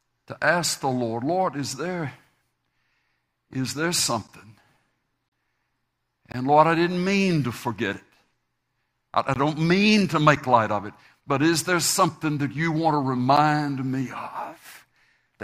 to ask the Lord, Lord, is there, is there something? And Lord, I didn't mean to forget it. I, I don't mean to make light of it, but is there something that you want to remind me of?